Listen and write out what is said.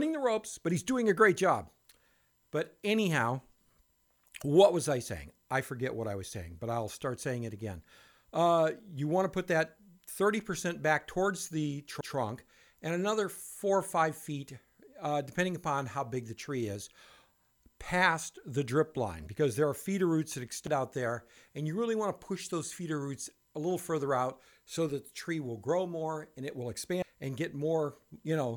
the ropes, but he's doing a great job. But anyhow, what was I saying? I forget what I was saying, but I'll start saying it again. Uh, you want to put that 30% back towards the trunk and another four or five feet, uh, depending upon how big the tree is, past the drip line because there are feeder roots that extend out there, and you really want to push those feeder roots a little further out so that the tree will grow more and it will expand and get more, you know,